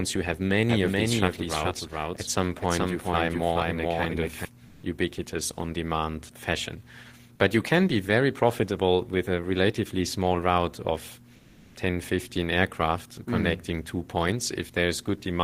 you have many of these shuttle routes, at some point you fly more in a kind of ubiquitous on demand fashion. But you can be very profitable with a relatively small route of 10, 15 aircraft mm. connecting two points. If there's good demand